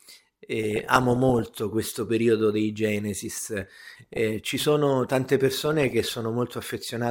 eh, amo molto questo periodo dei Genesis, eh, ci sono tante persone che sono molto affezionate